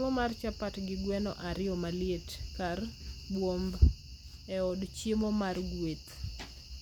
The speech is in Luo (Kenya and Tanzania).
mar chapat gi gweno ariyo maliet kar buomb e od chiemo mar Gweth.